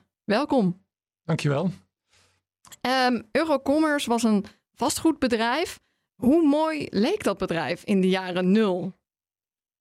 Welkom. Dankjewel. Um, Eurocommerce was een vastgoedbedrijf hoe mooi leek dat bedrijf in de jaren nul?